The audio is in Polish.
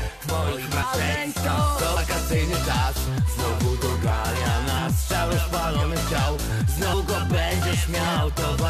się moich marzeń To, to wakacyjny czas Znowu dogania nas Strzały spalony ciał Znowu go będziesz miał To